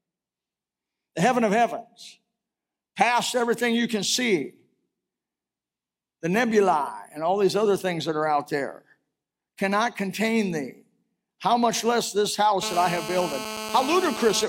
The heaven of heavens, past everything you can see, the nebulae, and all these other things that are out there cannot contain thee. How much less this house that I have builded. How ludicrous